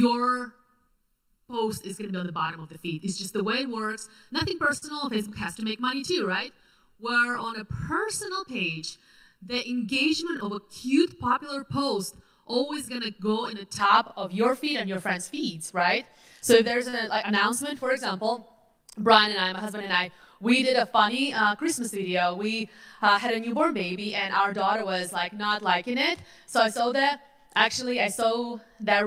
your post is going to be on the bottom of the feed. It's just the way it works. Nothing personal. Facebook has to make money too, right? Where on a personal page, the engagement of a cute, popular post always going to go in the top of your feed and your friends' feeds, right? So if there's an like, announcement, for example, Brian and I, my husband and I, we did a funny uh, Christmas video. We uh, had a newborn baby, and our daughter was like not liking it. So I saw that. Actually, I saw the